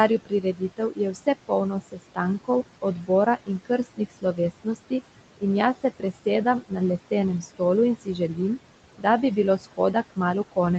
prireditev je vse polno sestankov odbora in krstnih slovesnosti in jaz se presedam na lesenem stolu in si želim, da bi bilo shoda kmalu